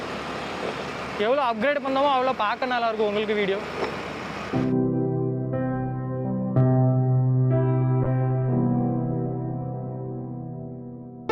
எவ்வளோ அப்கிரேட் பண்ணோமோ அவ்வளோ பார்க்க நல்லாயிருக்கும் உங்களுக்கு வீடியோ